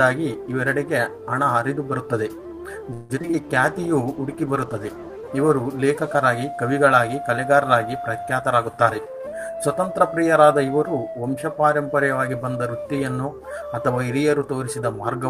ಇವೆರಡೆಗೆ ಹಣ ಹರಿದು ಬರುತ್ತದೆ ಜೊತೆಗೆ ಖ್ಯಾತಿಯು ಹುಡುಕಿ ಬರುತ್ತದೆ ಇವರು ಲೇಖಕರಾಗಿ ಕವಿಗಳಾಗಿ ಕಲೆಗಾರರಾಗಿ ಪ್ರಖ್ಯಾತರಾಗುತ್ತಾರೆ ಸ್ವತಂತ್ರ ಪ್ರಿಯರಾದ ಇವರು ವಂಶಪಾರಂಪರ್ಯವಾಗಿ ಬಂದ ವೃತ್ತಿಯನ್ನು ಅಥವಾ ಹಿರಿಯರು ತೋರಿಸಿದ ಮಾರ್ಗವನ್ನು